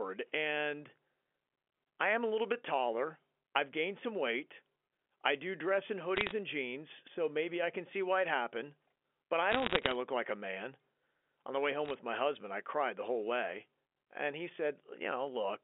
and I am a little bit taller. I've gained some weight. I do dress in hoodies and jeans, so maybe I can see why it happened, but I don't think I look like a man. On the way home with my husband, I cried the whole way. And he said, You know, look,